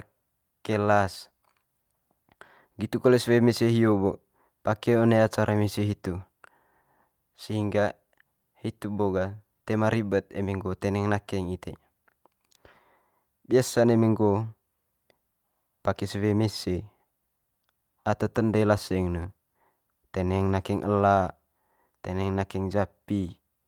kelas. Nggitu kole sewe mese hio bo pake one acara mese hitu, sehingga hitu bo gah toe ma ribet eme teneng nakeng ite. Biasa'n eme nggo pake sewe mese ata te ende laseng ne teneng nakeng ela teneng nakeng japi